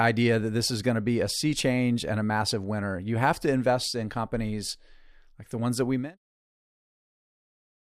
idea that this is going to be a sea change and a massive winner. You have to invest in companies like the ones that we mentioned that